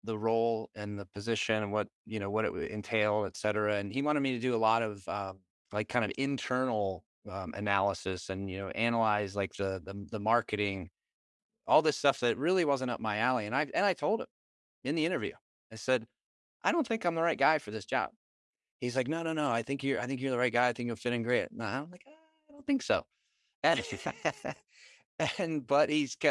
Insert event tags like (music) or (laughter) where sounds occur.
the role and the position and what you know what it would entail, et cetera. And he wanted me to do a lot of um, like kind of internal um, analysis and you know analyze like the, the the marketing, all this stuff that really wasn't up my alley. And I and I told him in the interview, I said, I don't think I'm the right guy for this job. He's like, no, no, no. I think you're I think you're the right guy. I think you'll fit in great. No, I'm like, I don't think so. And, (laughs) and but he's kept